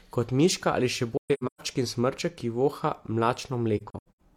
Kot miška ali, še bolje, mačkin smrček, ki voha mlačno mleko.